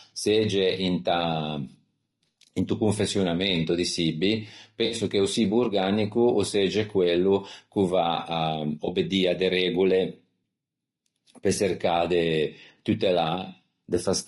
segge inta into confeçionamento di çibbi, penso che o çibbo organico o segge quello ch'o va à obedî à de regole pe çercâ de tutelâ, de fâ stâ